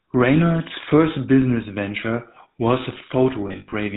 Reynolds' first business venture was a photo engraving